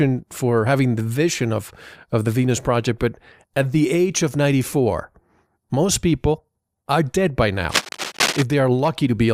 for having the vision of, of the Venus Project. But at the age of 94, most people are dead by now. If they are lucky to be